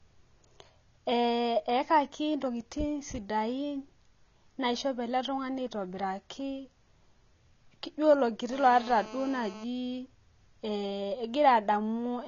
eyakaki ntokitin sidain naishop eletungani aitobiraki ijo egira adamu